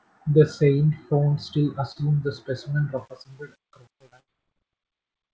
De Saint-Fond still assumed the specimen represented a crocodile.